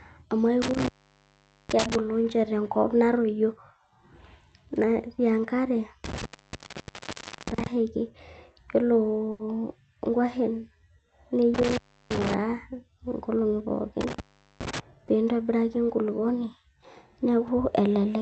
amu kebulu tenkop natoyio nati enkare metashaiki, yiolo inkuashen neyieu ainguraa inkolongi pooki peintobiraki enkulupuoni niaku elelek